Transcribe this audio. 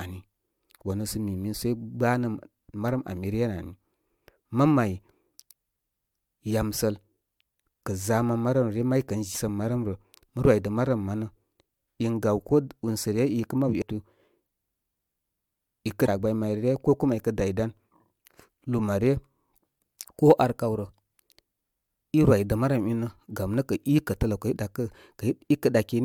ani. Wanúú sə minin sə i gbanəm marəm ami ryə rə ani mə máy yam səl kə za mən ma rəm ryə máŋ kən zisəm marəm rə. Ma rwidə marəm manə. in gaw ko unsə ryə, i ikə mabu etu i kə dá gbay may rə rya. Ko kuma i kə dáy dan luma ryə, ko ar kaw rə, i rwidə marəm inə, gam nə kə i kətələ áw kəy ɗakə kəy, ikə ɗaki